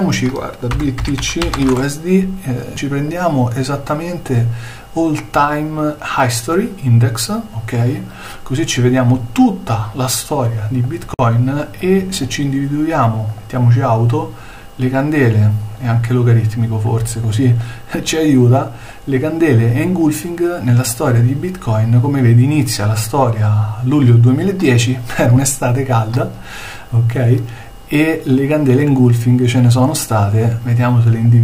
guarda, BTC, USD, eh, ci prendiamo esattamente all time history index, ok? Così ci vediamo tutta la storia di Bitcoin e se ci individuiamo, mettiamoci auto, le candele e anche logaritmico forse così ci aiuta le candele e engulfing nella storia di bitcoin come vedi inizia la storia a luglio 2010 era un'estate calda ok e le candele engulfing ce ne sono state vediamo se le